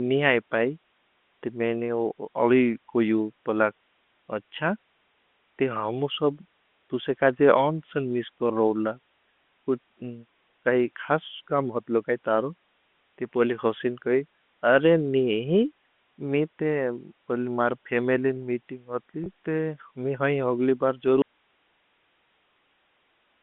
नहीं आए पाई। मैंने अड़ी कोई पलाग अच्छा। ती हमों सब तुसे काजे अंचन मिस्पर रहूला। काई खास काम होतले काई तारो। ती पले होसिन कोई अरे नहीं। मैंने अगली बार जरूर